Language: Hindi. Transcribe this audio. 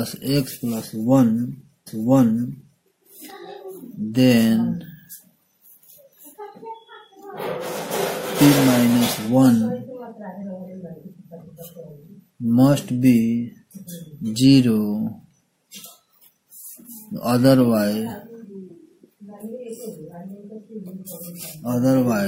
x plus 1 then p minus 1 must be zero otherwise otherwise